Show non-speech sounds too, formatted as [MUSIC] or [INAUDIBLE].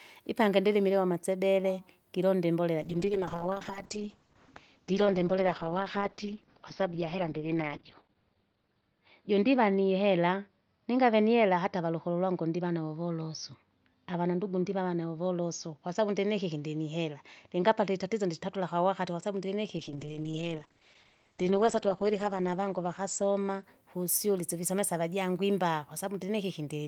Ipange ndilimiliwa amatsebele gilonda imbolele jundilima kwawakati, ndilonda imbolela kwawakati, kwasabu jahera ndilinajo. [NOISE] Jondivanihera ningavye nihera hata avalokolo lwangu ndivanavo volosu, avana ndugu ndiva vane vovolosu, kwasabu ndinikiki ndinihera, lingapata itatizo nditatula kwawakati kwasabu ndrinikiki ndirinihera. Ndinuweza tukakwirika avana vangu vakasoma, kuswule isyule syana avajangu imbaa kwasabu ndrinikiki